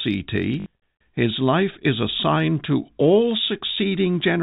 CT His life is a sign to all succeeding